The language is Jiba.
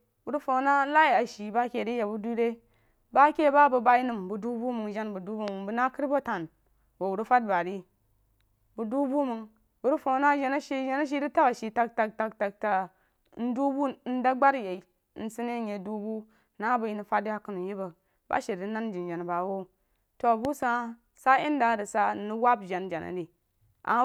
bəng rig fam na laí jana a shi ba ke ríg yek bu duí re nba keh ba bəng baí nəm jana məng du bu məng bu na kar a bu tan wuo rig fad ba re bəng du bu məng bəng fam na jana a she jana ashe ríg tag she tag tag tag mdu bu mdam gbar ye mye du bu nəng bəi nəng fadya kuna ye məng ba she rig nan jana ba a wuh to bu sid hah sah yen da a ri sah nrig wab jana jana re ama